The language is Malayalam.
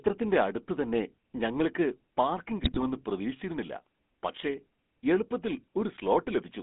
ക്ഷേത്രത്തിന്റെ അടുത്ത് തന്നെ ഞങ്ങള്ക്ക് പാർക്കിംഗ് കിട്ടുമെന്ന് പ്രതീക്ഷിച്ചിരുന്നില്ല, പക്ഷേ എളുപ്പത്തിൽ ഒരു സ്ലോട്ട് ലഭിച്ചു.